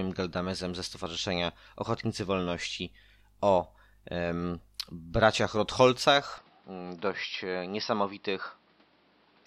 Galdamezem ze Stowarzyszenia Ochotnicy Wolności o em, braciach Rotholcach, mm, dość niesamowitych,